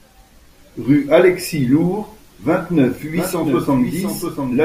Rue Alexis l'Hourre, vingt-neuf, huit cent soixante-dix